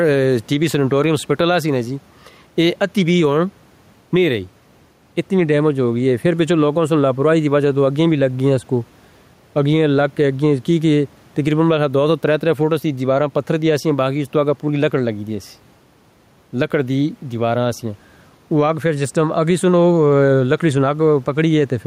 T B sanatorium اسپتال ہاسی نا جی۔ یہ اتنی بھی ہون نہیں رہی۔ اتنی ڈیمیج ہو گئی ہے۔ پھر بچوں لوگوں سنسلا برائی دی وجہ ہے۔ تو آگے بھی لگ گئیں ہیں اس کو۔ آگے لگ گئی ہیں۔ تقریبا بارہ دوہترہ فوٹو سی دیواراں پتھر دی ہیں۔ باقی اس تو آگے پوری لکڑ لگی دی ہیں۔ لکڑ دی دیواراں سی ہیں۔ وہ آگے پھر جس طرح آوے سنو لکڑی سن آگے پکڑی ہے۔ پھر